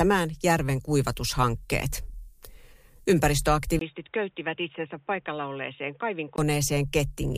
estämään järven kuivatushankkeet. Ympäristöaktivistit köyttivät itsensä paikalla olleeseen kaivinkoneeseen kettingillä.